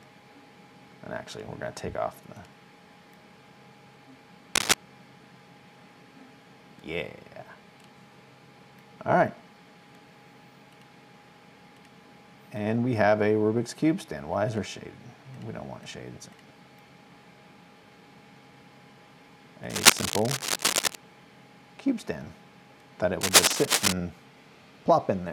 And actually, we're going to take off the... Yeah. All right. And we have a Rubik's Cube stand. Why is there shade? We don't want shades. a simple cube stand that it will just sit and plop in